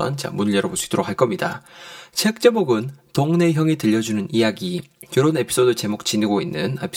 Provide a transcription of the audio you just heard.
자, 문을 열어볼 수 있도록 할 겁니다. 책 제목은 동네 형이 들려주는 이야기. 결혼 에피소드 제목 지니고 있는